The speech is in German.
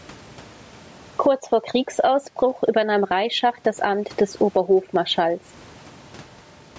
Kurz vor Kriegsausbruch übernahm Reischach das Amt des Oberhofmarschalls.